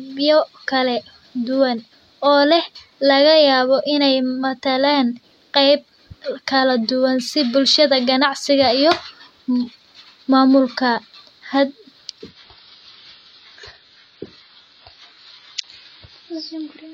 kala duban keh si bulshada iyo maamulka.